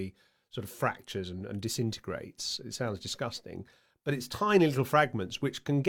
sort of fractures and, and disintegrates. It sounds disgusting, but it's tiny little fragments which can